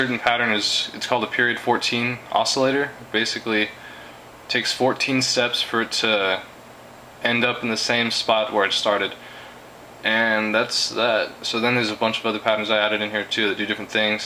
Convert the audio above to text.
certain pattern is it's called a period 14 oscillator. Basically takes 14 steps for it to end up in the same spot where it started. And that's that. So then there's a bunch of other patterns I added in here too that do different things.